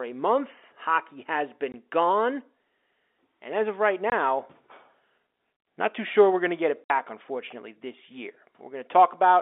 a month. Hockey has been gone. And as of right now, not too sure we're going to get it back, unfortunately, this year. We're going to talk about